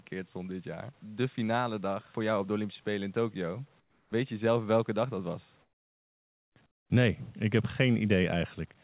gemarkeerd stond dit jaar. De finale dag voor jou op de Olympische Spelen in Tokio. Weet je zelf welke dag dat was? Nee, ik heb geen idee eigenlijk.